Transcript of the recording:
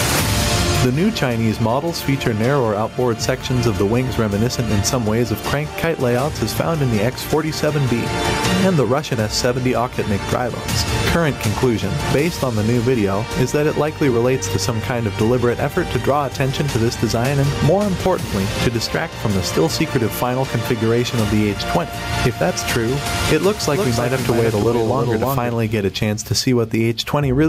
The new Chinese models feature narrower outboard sections of the wings reminiscent in some ways of crank kite layouts as found in the X-47B and the Russian S-70 Okhotnik drybones current conclusion, based on the new video, is that it likely relates to some kind of deliberate effort to draw attention to this design and, more importantly, to distract from the still secretive final configuration of the H20. If that's true, it looks like we might have to wait a little longer to finally get a chance to see what the H20 really